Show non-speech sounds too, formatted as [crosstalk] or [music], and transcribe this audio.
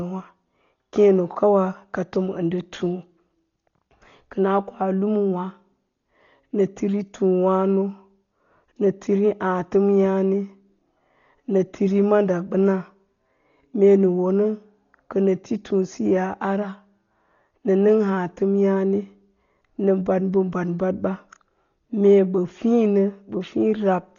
nowá, kéénokawa [unintelligible] a fom ə ndə túú, kənan koa lumuwá nə tiri túúwáno nə tiri áátəm yáne nə tiri madabəna, mee nə wonə kənə ti túúsiyo a ara nə nəng áátəm yáne nə bad mbə bad badbə mee ɓa fíinə, ɓa fii rab,